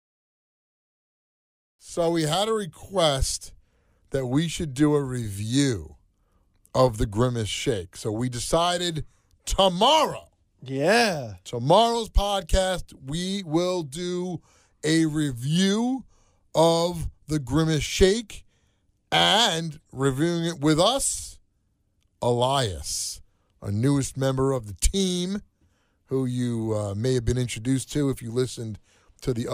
try this thing out. So we had a request that we should do a review of the Grimace Shake. So we decided tomorrow. Yeah. Tomorrow's podcast, we will do a review of the Grimace Shake and reviewing it with us, Elias, our newest member of the team who you uh, may have been introduced to if you listened to The